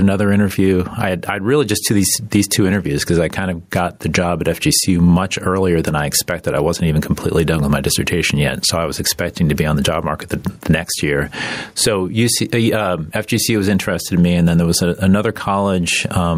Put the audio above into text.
another interview. I had I really just to these these two interviews because I kind of got the job at FGCU much earlier than I expected. I wasn't even completely done with my dissertation yet, so I was expecting to be on the job market the, the next year. So UC, uh, um, FGCU was interested in me, and then there was a, another college um,